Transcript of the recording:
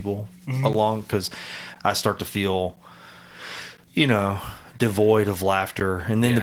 people mm-hmm. along because i start to feel you know devoid of laughter and then yeah. the